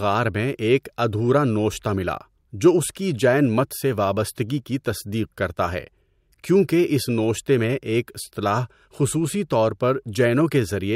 غار میں ایک ادھورا نوشتہ ملا جو اس کی جین مت سے وابستگی کی تصدیق کرتا ہے کیونکہ اس نوشتے میں ایک اصطلاح خصوصی طور پر جینوں کے ذریعے